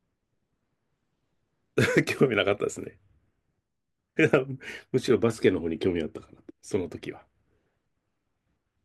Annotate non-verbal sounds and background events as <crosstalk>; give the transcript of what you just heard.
<laughs> 興味なかったですね。<laughs> むしろバスケの方に興味あったかな。その時は。